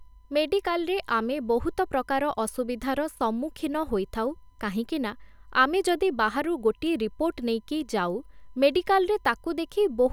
ମେଡିକାଲରେ ଆମେ ବହୁତ ପ୍ରକାର ଅସୁଵିଧାର ସମ୍ମୁଖୀନ ହୋଇଥାଉ କାହିଁକିନା, ଆମେ ଯଦି ବାହାରୁ ଗୋଟିଏ ରିପୋର୍ଟ ନେଇକି ଯାଉ ମେଡିକାଲରେ ତାକୁ ଦେଖି